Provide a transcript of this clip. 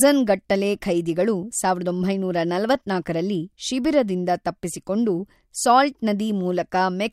dozen ಗಟ್ಟಲೆ ಖೈದಿಗಳು ಸಾವಿರದ ಒಂಬೈನೂರ ನಲವತ್ತ್ನಾಲ್ಕರಲ್ಲಿ ಶಿಬಿರದಿಂದ ತಪ್ಪಿಸಿಕೊಂಡು ಸಾಲ್ಟ್ ನದಿ ಮೂಲಕ